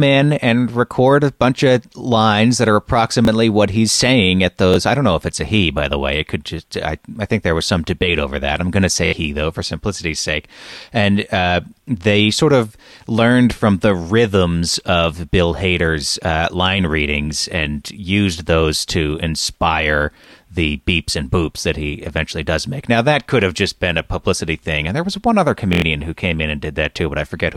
in and record a bunch of lines that are approximately what he's saying at those. I don't know if it's a he, by the way. It could just. I, I think there was some debate over that. I'm going to say he, though, for simplicity's sake. And uh, they sort of learned from the rhythms of Bill Hader's uh, line readings and used those to inspire the beeps and boops that he eventually does make. Now, that could have just been a publicity thing. And there was one other comedian who came in and did that too, but I forget